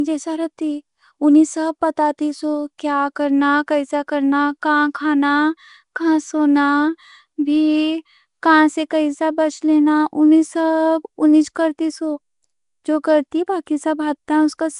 جیسا رہتی۔ انہی سب بتاتی سو کیا کرنا، کیسا کرنا، کائیں کھانا، کائیں سونا، بھی کائیں سے کیسا بچ لینا۔ انہی سو کرتی سو جو کرتی، باقی سب ہتیاں اس کا